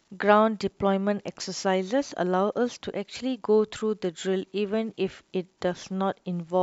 ground deployment exercises allow us to actually go through the drill even if it does not involve